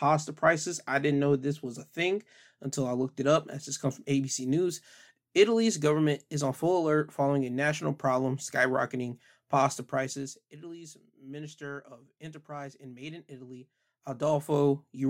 pasta prices. I didn't know this was a thing until I looked it up. As this comes from ABC News. Italy's government is on full alert following a national problem skyrocketing pasta prices. Italy's Minister of Enterprise and Made in Italy, Adolfo